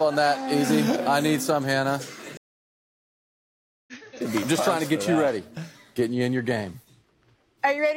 on that, easy. I need some, Hannah. Thank I'm just trying to get you ready, getting you in your game. Are you ready